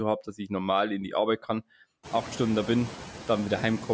habe, dass ich normal in die Arbeit kann, acht Stunden da bin, dann wieder heimkommen